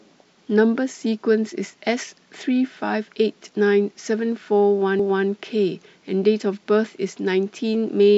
Number sequence IS S three five eight nine seven four one K and Date of birth IS nineteen May